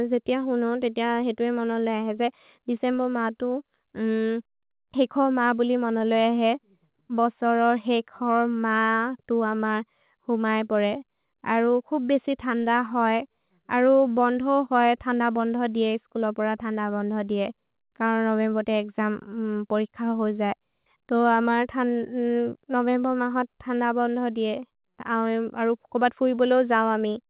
हुनु, तेतिअ हेतुहे मन लेहे जे दिसेम्ब मा तु हेखो मा बुलि मन लेहे हे। भसर हेखो मा तु अमर् हुमए परे अरु खुब् बेसि थन्द होय्। अरु बन्धो होय्, थन्द बन्धो दिए, स्कुल पर थन्द बन्धो दिए करन् नोवेम्बे ते एक्सम् परिखह् हो जये। तो अमर् नोवेम्बे मह थन्द बन्धो दिए अरु कोबत् फुय् बोलो जओ अमि